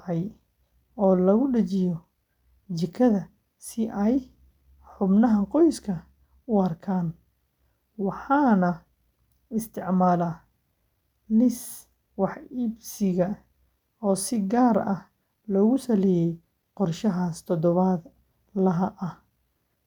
oo lagu dhejiyo jikada si ay xubnaha qoyska u arkaan, waxaana isticmaalaa liis wax iibsiga oo si gaar ah loogu saleeyay qorshahaas toddobaadlaha ah,